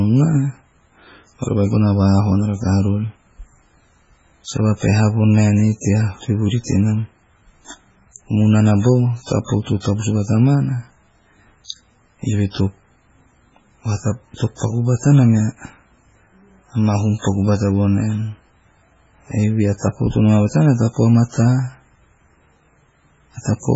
nom naa, vahara beiko na vahahaon rakaha rori. Sa vapeha haa vonaen ei tea vuri tenam. O unana bau a tapau to tavus bata maana eove to paku bbatana mea amaa hum paku bata vonaen. Eive a tapau to noma bvatana a tapau mataa, a tapau